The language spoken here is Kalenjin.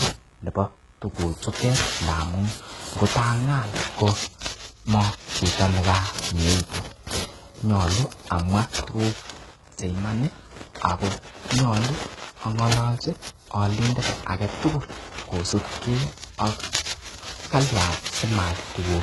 nebo tuguchutet ngamun ngot ang'al komachito ne ko mieitu . Nyolu amwa tuguk che iman ago nyolu ang'ololchi olindet age tugul kosub ke ak kalyan simait tuguk